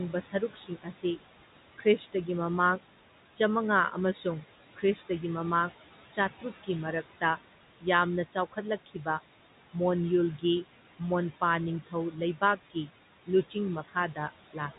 ꯊꯪꯕ ꯁꯔꯨꯛꯁꯤꯡ ꯑꯁꯤ ꯈ꯭ꯔꯤꯁꯇꯒꯤ ꯃꯃꯥꯡ ꯆꯥꯝꯃꯉꯥ ꯑꯃꯁꯨꯡ ꯈ꯭ꯔꯤꯁꯇꯒꯤ ꯃꯃꯥꯡ ꯆꯥꯇ꯭ꯔꯨꯛꯀꯤ ꯃꯔꯛꯇ ꯌꯥꯝꯅ ꯆꯥꯎꯈꯠꯂꯛꯈꯤꯕ ꯃꯣꯟꯌꯨꯜꯒꯤ ꯃꯣꯟꯄꯥ ꯅꯤꯡꯊꯧ ꯂꯩꯕꯥꯛꯀꯤ ꯂꯨꯆꯤꯡ ꯃꯈꯥꯗ